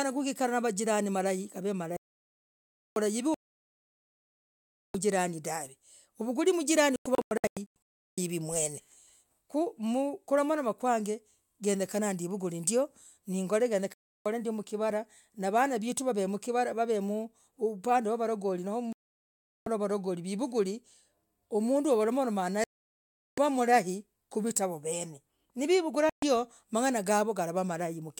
kwakwikarah namajirani najengah nimalai hiv mjerani dahv ugurii mjirani kuvaa mrai kuvitaa hiv mwene ku mm kumoromah gwag yenyekena givugur hiv ndio nigole genyekana goreendio mkivarah navanah vitu wav mkivarah wavamm mm upand wavaragali v noo mm vivugur mnduu mwalomanah kuvaa mlai kuvitaa havoo ven nivivugulah ndio mang'ana gaavoo yalava malai